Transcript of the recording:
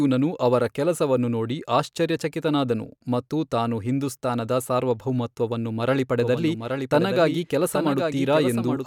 ಅವರ ಕೆಲಸವನ್ನು ನೋಡಿ ಆಶ್ಚರ್ಯಚಕಿತನಾದನು ಮತ್ತು ತಾನು ಹಿಂದೂಸ್ತಾನದ ಸಾರ್ವಭೌಮತ್ವವನ್ನು ಮರಳಿ ಪಡೆದಲ್ಲಿ ತನಗಾಗಿ ಕೆಲಸ ಮಾಡುತ್ತೀರಾ ಎಂದು